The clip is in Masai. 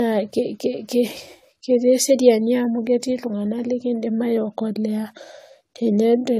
naa ketii eseriani amu ketii iltungabnk likindim aiokolea